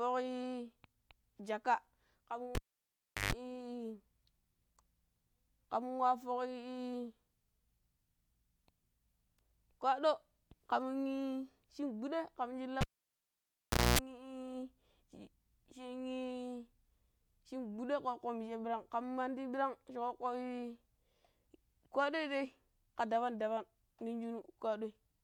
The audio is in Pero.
fo̱k jaka, ƙam i-i kwaɗo ƙam no̱ng shin gbu ɗe kam no̱ng shin no̱ng shin i-i kam no̱ng shin gbude ɗooɗɗo koko maije ɓilang kam nin mandi bilang shin gudai kooƙƙo mingire billang kam ninn mandi bilang shi kokoi-i kwado dai ƙa daban dabam no̱ng shimmi kwadoi.